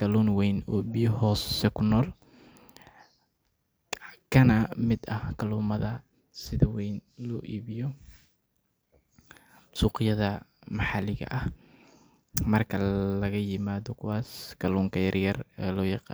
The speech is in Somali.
kalluun weyn oo biyo hoose ku nool, kana mid ah kalluunnada sida weyn loo iibiyo suuqyada maxalliga ah. Marka laga yimaado kuwaas, kalluunka yaryar ee loo yaqaan